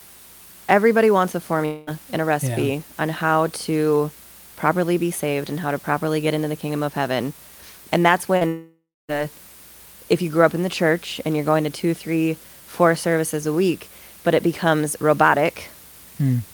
Everybody wants a formula and a recipe yeah. on how to properly be saved and how to properly get into the kingdom of heaven. And that's when, to, if you grew up in the church and you're going to two, three, four services a week, but it becomes robotic mm.